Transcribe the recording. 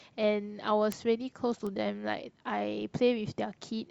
and I was really close to them like I play with their kid